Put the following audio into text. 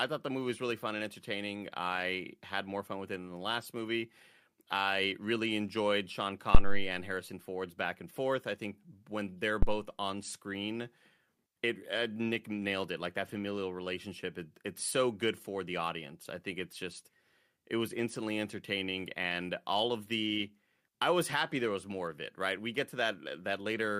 I thought the movie was really fun and entertaining. I had more fun with it than the last movie. I really enjoyed Sean Connery and Harrison Ford's back and forth. I think when they're both on screen, it uh, Nick nailed it. Like that familial relationship, it, it's so good for the audience. I think it's just it was instantly entertaining, and all of the I was happy there was more of it, right? We get to that that later